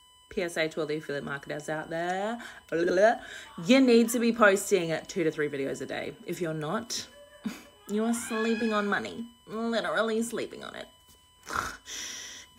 PSA to all the affiliate marketers out there. You need to be posting two to three videos a day. If you're not, you are sleeping on money. Literally sleeping on it.